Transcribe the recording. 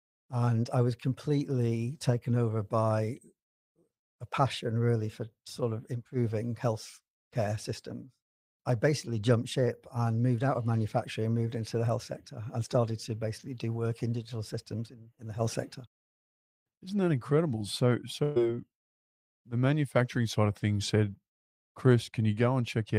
And I was completely taken over by a passion, really, for sort of improving healthcare systems. I basically jumped ship and moved out of manufacturing, moved into the health sector, and started to basically do work in digital systems in, in the health sector. Isn't that incredible? So, so the manufacturing side of things said, Chris, can you go and check